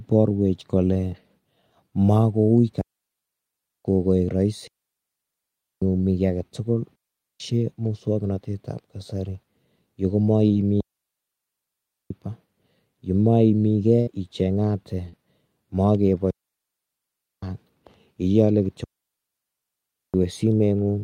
keborwech kole makouui kokoek rahisi kinyumnyumi ki aketugul keboisie musoknotetab kasari yu komaiimigei cyber yu maiimigei ichengate mogeboisie chechang iole kityo akiwe simetngung